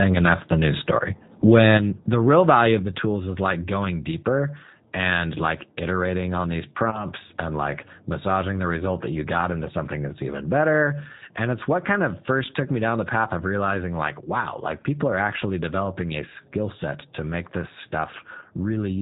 thing and that's the news story when the real value of the tools is like going deeper and like iterating on these prompts and like massaging the result that you got into something that's even better. And it's what kind of first took me down the path of realizing like, wow, like people are actually developing a skill set to make this stuff really